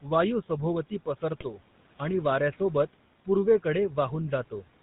वायू सभोवती पसरतो आणि वाऱ्यासोबत पूर्वेकडे वाहून जातो.